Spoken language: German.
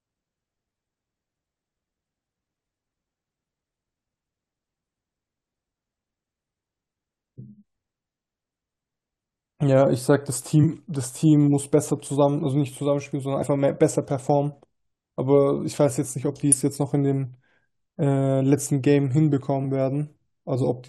ja, ich sag, das Team, das Team muss besser zusammen, also nicht zusammenspielen, sondern einfach mehr, besser performen. Aber ich weiß jetzt nicht, ob die es jetzt noch in dem äh, letzten Game hinbekommen werden. Also ob